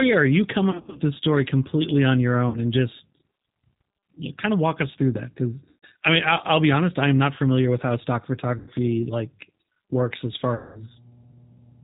or are you coming up with this story completely on your own and just you know, kind of walk us through that because I mean I'll, I'll, be honest I am not familiar with how stock photography like works as far as